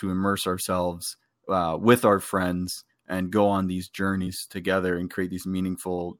to immerse ourselves uh, with our friends and go on these journeys together and create these meaningful,